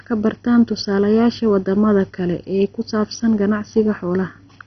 ka bartaan tusaalayaasha wadamada kale ee ku saabsan ganacsiga xoolaha.